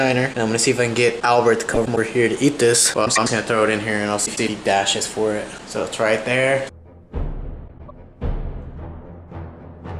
shiner. And I'm gonna see if I can get Albert to come over here to eat this. Well, I'm just gonna throw it in here and I'll see if he dashes for it. So it's right there.